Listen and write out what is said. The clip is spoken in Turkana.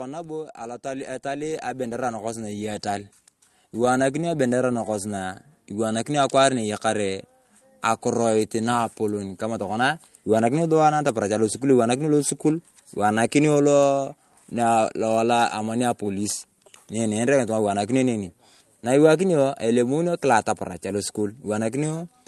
tokana nabo qlotal etali abendera nakosi eyei etali. Iwanakini o abendera nakosi naa, iwanakini o akwaar na eyakare akuroit naapolon kama to kona, ewanakinio sua nataparach alusukulio, ewanakinio losukul, iwanakinio lo nia lowae lo ama ni apolisni enenere ng’itung’a ewanakinio neni. Na iwakinio